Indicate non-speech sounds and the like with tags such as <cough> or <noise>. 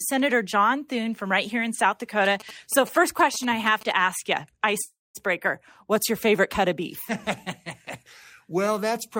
Senator John Thune from right here in South Dakota. So, first question I have to ask you, icebreaker, what's your favorite cut of beef? <laughs> well, that's